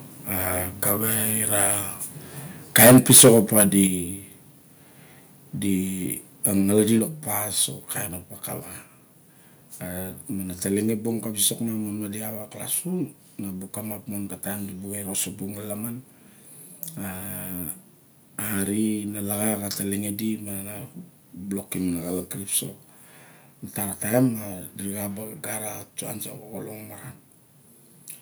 A kavek ra kain pisok di di a xala di lak pas a kain opa kava. Ma na talinge bong kana visok ma di bu eros o bung lala man, a ari na laxa ka ta linge di na na blodim a na kalap kirip so, tara taim da ra ba xa ba gat a chance moxa a long maran.